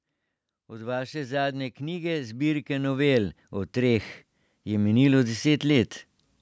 Od vaše zadnje knjige, zbirke novel O treh, je minilo deset let.